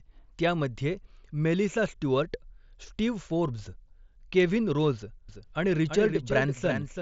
त्यामध्ये Melissa Stuart, Steve Forbes, Kevin Rose आणि Richard Branson